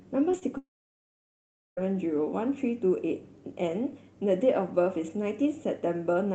number sequence seven zero one three two eight N and date of birth is nineteen September